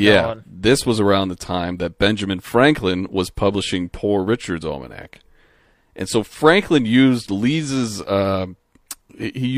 yeah, going. This was around the time that Benjamin Franklin was publishing Poor Richard's Almanac. And so Franklin used Leeds's. uh, he